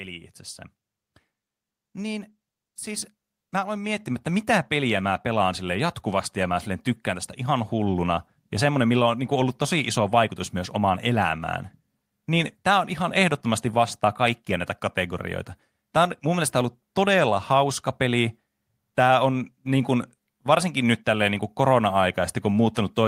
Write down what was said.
peli itsessään. Niin siis mä aloin miettimään, että mitä peliä mä pelaan sille jatkuvasti ja mä silleen tykkään tästä ihan hulluna. Ja semmoinen, millä on niin kuin ollut tosi iso vaikutus myös omaan elämään. Niin tämä on ihan ehdottomasti vastaa kaikkia näitä kategorioita. Tämä on mun mielestä ollut todella hauska peli. Tämä on niin kuin varsinkin nyt tälleen niin korona-aikaisesti, kun on muuttanut